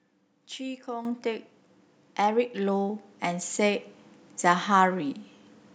Chee Kong Tet Eric Low and Said Zahari